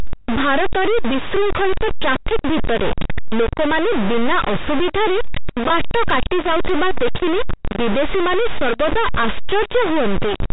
ଭାରତରେ ବିଶୃଙ୍ଖଳିତ ଟ୍ରାଫିକ୍ ଭିତରେ ଲୋକମାନେ ବିନା ଅସୁବିଧାରେ ବାଟ କାଟି ଯାଉଥିବା ଦେଖିଲେ ବିଦେଶୀ ମାନେ ସର୍ବଦା ଆଶ୍ଚର୍ଯ୍ୟ ହୁଅନ୍ତି।